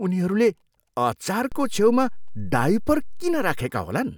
उनीहरूले अचारको छेउमा डायपर किन राखेका होलान्?